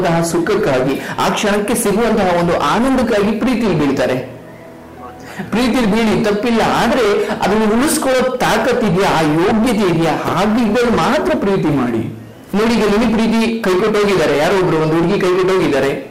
ಸುಖಕ್ಕಾಗಿ ಆ ಕ್ಷಣಕ್ಕೆ ಸಿಗುವಂತಹ ಒಂದು ಆನಂದಕ್ಕಾಗಿ ಪ್ರೀತಿಲಿ ಬೀಳ್ತಾರೆ ಪ್ರೀತಿ ಬೀಳಿ ತಪ್ಪಿಲ್ಲ ಆದ್ರೆ ಅದನ್ನು ಉಳಿಸ್ಕೊಳ್ಳೋ ತಾಕತ್ ಇದೆಯಾ ಆ ಯೋಗ್ಯತೆ ಇದೆಯಾ ಹಾಗಿದ್ದಲ್ಲಿ ಮಾತ್ರ ಪ್ರೀತಿ ಮಾಡಿ ನೋಡಿ ಈಗ ನಿನ್ನ ಪ್ರೀತಿ ಕೈಕೊಟ್ಟು ಹೋಗಿದ್ದಾರೆ ಯಾರೋ ಒಬ್ರು ಒಂದು ಹುಡುಗಿ ಕೈಕೊಟ್ಟು ಹೋಗಿದ್ದಾರೆ